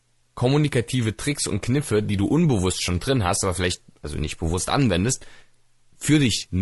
kommunikative Tricks und Kniffe, die du unbewusst schon drin hast, aber vielleicht also nicht bewusst anwendest, für dich